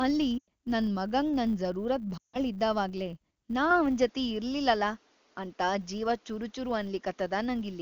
ಅಲ್ಲಿ ನನ್‌ ಮಗಂಗ್ ನನ್‌ ಜರೂರತ್‌ ಇದ್ದಾವಾಗ್ಲೇ ನಾ ಅವನ್‌ ಜತಿ ಇರ್ಲಿಲ್ಲಲ ಅಂತ ಜೀವ ಚುರುಚುರು ಅನ್ಲಿಕತ್ತದ ನಂಗಿಲ್ಲಿ.